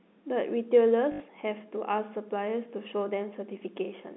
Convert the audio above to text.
but retailers have to ask suppliers to show them certification